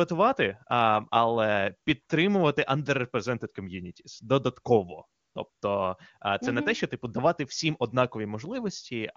квотувати, а, але підтримувати underrepresented communities додатково. Тобто, це mm-hmm. не те, що типу давати всім однакові можливості,